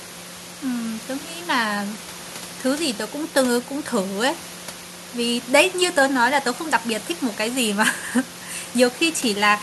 Ừ, tớ nghĩ là thứ gì tớ cũng từng cũng thử ấy vì đấy như tớ nói là tớ không đặc biệt thích một cái gì mà nhiều khi chỉ là